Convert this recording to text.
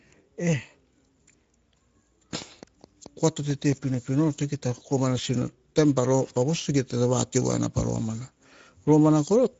e kua to te pinopino to kita komana sisio nor taim pa voso to kita vatoi mene o taim pa voso. Roman kora o